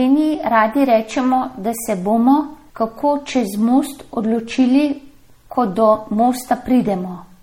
Sloveniji radi rečemo, da se bomo, kako čez most, odločili, ko do mosta pridemo.